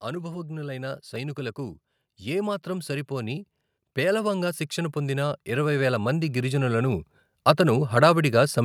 అనుభవజ్ఞులైన సైనికులకు ఏమాత్రం సరిపోని పేలవంగా శిక్షణ పొందిన ఇరవై వేల మంది గిరిజనులను అతను హడావిడిగా